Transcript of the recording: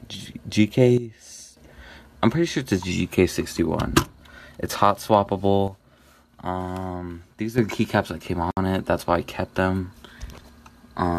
G GK I'm pretty sure it's a GK61 it's hot swappable um these are the keycaps that came on it that's why I kept them